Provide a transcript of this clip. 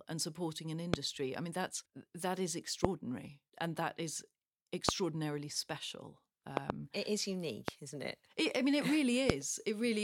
and supporting an industry. I mean that's that is extraordinary and that is extraordinarily special. Um, it is unique, isn't it? it? I mean, it really is. It really